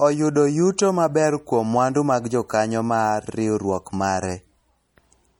oyudo yuto maber kuom mwandu mag jokanyo mar riwruok mare